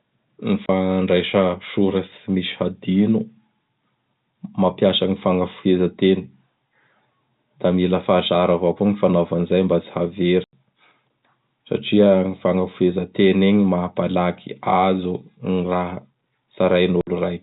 Gny fandraisa soratsy tsy misy hadino! Mampiasa gn fagnafoheza teny. Da mila fahazara avao koa gn fanaova an'izay mba tsy hahavery satria gn fagnafohezanteny igny mampalaky azo gny raha tsarain'olo raiky.